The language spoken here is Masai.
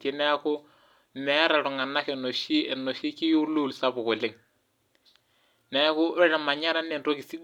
neeku meeta iltung'anak enoshi enoshi kiulul sapuk oleng'. Neeku ore ormanyara nee entoki